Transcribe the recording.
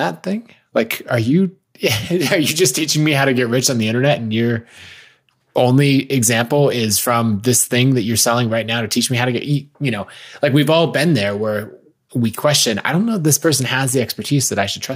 that thing? Like, are you, are you just teaching me how to get rich on the internet and your only example is from this thing that you're selling right now to teach me how to get, you know, like we've all been there where we question, I don't know if this person has the expertise that I should trust